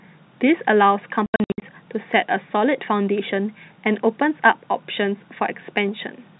this allows companies to set a solid foundation and opens up options for expansion